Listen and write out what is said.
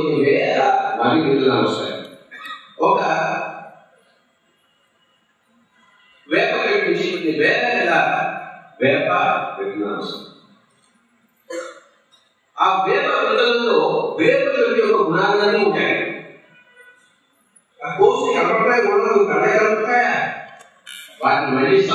కొన్ని వేల మల్లి గింజలు వస్తాయి ఒక వేప చెట్టు నుంచి కొన్ని వేల వేప విజ్ఞానం వస్తాయి ప్రజలలో వేరుపజల యొక్క గుణాలన్నీ ఉంటాయి కోసి గుణాలు కళ్ళ కలపకాయ మళ్ళీ